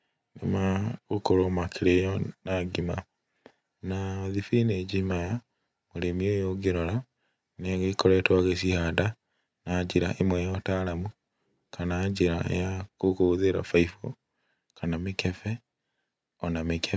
nĩmegũkorwo makĩrĩo na ngima, na thibinĩnji maya,m ũrĩmi ũyũ ũngĩrora, nĩagĩkoretwo agĩcihanda na njĩra ĩmwe ya ũtaramu, kana njĩra ya kũhũthĩra baibũ, kana mĩkebe, ona mĩkebe